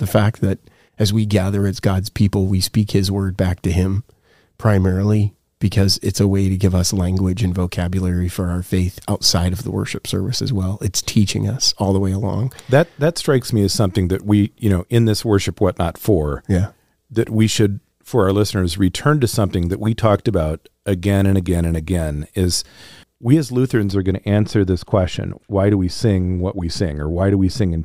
the fact that as we gather as God's people, we speak His word back to Him primarily because it's a way to give us language and vocabulary for our faith outside of the worship service as well. It's teaching us all the way along. That that strikes me as something that we, you know, in this worship whatnot for. Yeah. That we should for our listeners return to something that we talked about again and again and again is we as Lutherans are going to answer this question, why do we sing what we sing or why do we sing in